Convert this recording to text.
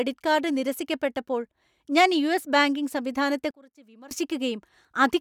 Credit card നിരസിക്കപ്പെട്ടപ്പോൾ ഞാൻ US. Banking സംവിധാനത്തെക്കുറിച്ച് വിമർശിക്കുകയും